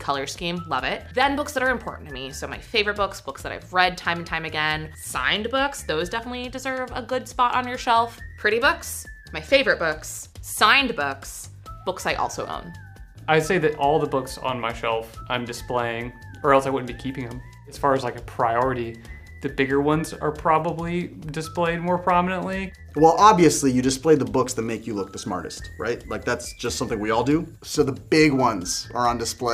color scheme, love it. Then books that are important to me. So my favorite books, books that I've read time and time again, signed books, those definitely deserve a good spot on your shelf. Pretty books, my favorite books, signed books, books I also own. I'd say that all the books on my shelf I'm displaying, or else I wouldn't be keeping them. As far as like a priority, the bigger ones are probably displayed more prominently. Well, obviously, you display the books that make you look the smartest, right? Like, that's just something we all do. So the big ones are on display,